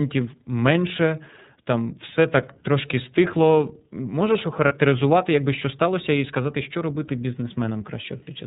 клієнтів менше. Там все так трошки стихло. Можеш охарактеризувати, якби що сталося, і сказати, що робити бізнесменам краще під